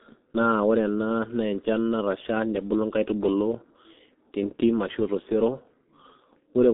naa ore ena naa enchan natasha nebulu nkaitubulu te ntim ashu to sero, ore